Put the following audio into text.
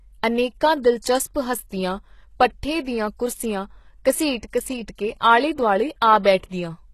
ਅਨੇਕਾਂ ਦਿਲਚਸਪ ਹਸਤੀਆਂ ਪੱਠੇ ਦੀਆਂ ਕੁਰਸੀਆਂ ਘਸੀਟ-ਘਸੀਟ ਕੇ ਆਲੇ-ਦੁਆਲੇ ਆ ਬੈਠਦੀਆਂ.